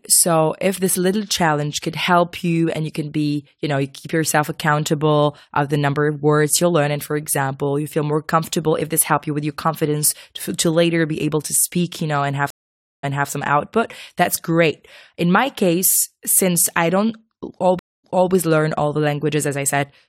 So if this little challenge could help you and you can be, you know, you keep yourself accountable of the number of words you'll learn. And for example, you feel more comfortable if this help you with your confidence to, to later be able to speak, you know, and have some output. That's great. In my case, since I don't always learn all the languages, as I said,